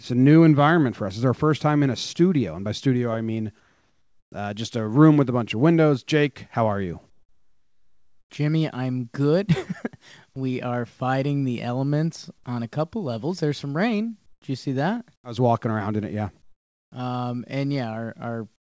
It's a new environment for us. It's our first time in a studio, and by studio, I mean uh, just a room with a bunch of windows. Jake, how are you? Jimmy, I'm good. we are fighting the elements on a couple levels. There's some rain, did you see that? I was walking around in it, yeah. Um, and yeah, our, our